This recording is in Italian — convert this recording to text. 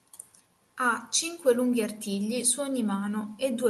Ha cinque lunghi artigli su ogni mano e due